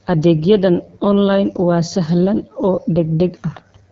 Adeegyada online waa sahlan oo degdeg ah.